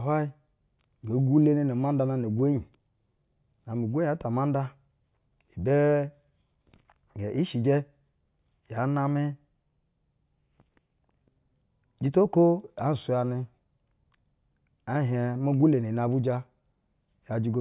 hwayɛ nge gwuleleni ama ndaa nan a ugwonyi. Na-amɛ ugwonyi ata amma nda, ibɛ ngɛ ishijɛ, yaa namɛ, jito uko aa nsuyanɛ ɛɛ hieɧ me guleleni abuja, ‘yajɛ-ugondu